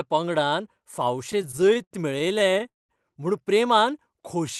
पंगडान फावशेें जैत मेळयलें म्हूण प्रेमान खोशयेन